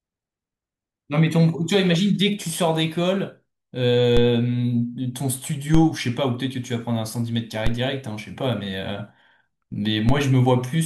Non, mais ton, tu vois, imagine dès que tu sors d'école, euh, ton studio, ou je sais pas, ou peut-être que tu vas prendre un 110 mètres carrés direct, hein, je sais pas, mais, euh, mais moi, je me vois plus